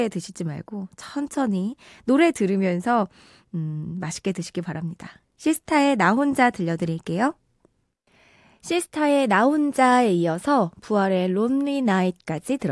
드시지 말고 천천히 노래 들으면서 음, 맛있게 드시기 바랍니다. 시스타의 나 혼자 들려드릴게요. 시스타의 나 혼자에 이어서 부활의 론리 나잇까지